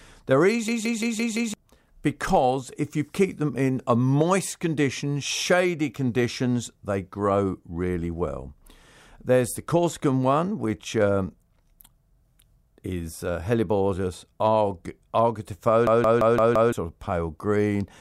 they're easy because if you keep them in a moist condition, shady conditions, they grow really well. There's the Corsican one, which um, is uh, argutifolius, arg- sort of pale green.